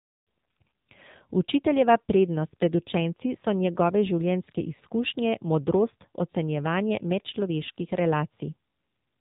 Učiteljeva prednost pred učenci so njegove življenjske izkušnje, modrost, ocenjevanje medčloveških relacij.